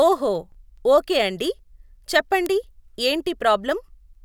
ఓహో, ఓకే అండి, చెప్పండి ఏంటి ప్రాబ్లం.